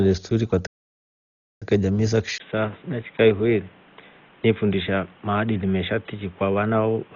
desturi katika jamii sa kisha- sa dachikaiyoi ni fundisha maadili mesha tiki kwa vana wo wa rika liita.